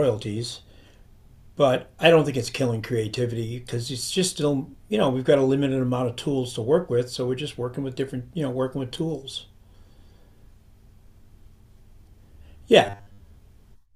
royalties, but I don't think it's killing creativity because it's just still, you know, we've got a limited amount of tools to work with, so we're just working with different, you know, working with tools. Yeah,